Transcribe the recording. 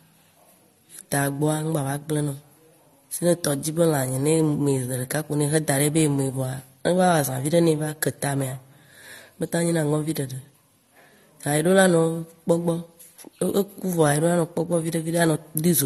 Tagbɔa, mgba va gblena o. Si be ne tɔdzi be lãe nyi, ye eme ziɖeka kpo ye xɔ daɖi be ye me vɔa, ne va wɔ azã viɖe ne eva ke tamea, ye kpata nyina ŋɔvi ɖeɖe. Ta eɖo la nɔ kpɔ egbɔ, eƒu vɔa eɖo la nɔ kpɔ egbɔ viɖe viɖe anɔ ɖoe